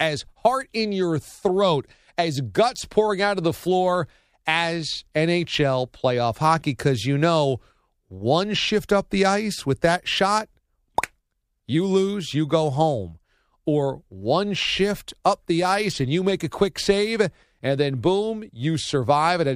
as heart in your throat, as guts pouring out of the floor as NHL playoff hockey? Because you know, one shift up the ice with that shot, you lose, you go home. Or one shift up the ice and you make a quick save and then boom, you survive and